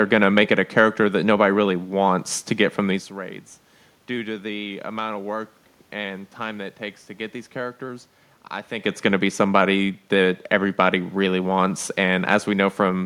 going to make it a character that nobody really wants to get from these raids due to the amount of work and time that it takes to get these characters. I think it's going to be somebody that everybody really wants. And as we know from